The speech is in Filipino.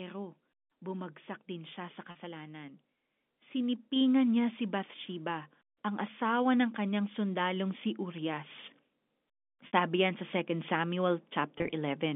pero bumagsak din siya sa kasalanan. Sinipingan niya si Bathsheba, ang asawa ng kanyang sundalong si Urias. Sabi yan sa 2 Samuel chapter 11.